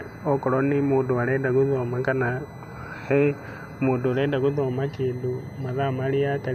okorwo nĩ mũndũ arenda gũthoma, kana he mũndũ ũrenda gũthoma kĩndũ mathaa marĩa atarĩ